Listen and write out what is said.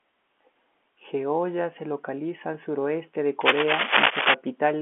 Jeolla se localiza al suroeste de Corea y su capital